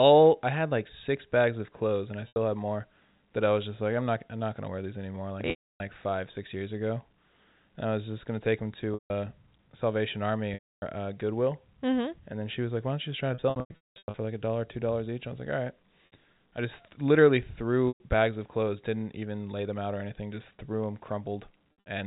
all I had like six bags of clothes, and I still have more that I was just like, I'm not, I'm not gonna wear these anymore. Like yeah. like five, six years ago, and I was just gonna take them to uh, Salvation Army uh, Goodwill. Mm-hmm. And then she was like, "Why don't you just try to sell them at the garage sale for like a dollar, two dollars each?" And I was like, "All right." I just th- literally threw bags of clothes, didn't even lay them out or anything, just threw them crumpled and